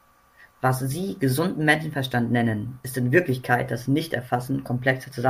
Was Sie gesunden Menschenverstand nennen, ist in Wirklichkeit das Nichterfassen komplexer